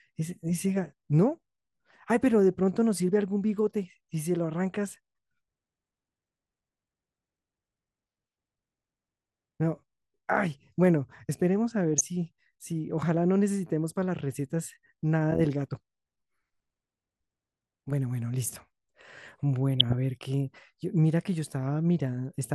Ese, ese ga- ¿no? Ay, pero de pronto nos sirve algún bigote. Si se lo arrancas, no. Ay, bueno, esperemos a ver si, si, ojalá no necesitemos para las recetas nada del gato. Bueno, bueno, listo. Bueno, a ver qué. yo- mira que yo estaba mirando, estaba